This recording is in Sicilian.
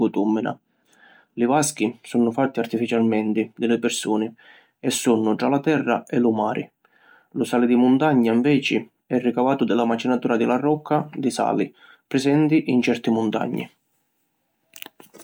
tummina. Li vaschi sunnu fatti artificialmenti di li pirsuni e sunnu tra la terra e lu mari. Lu sali di muntagna inveci è ricavatu di la macinatura di la rocca di sali prisenti in certi muntagni.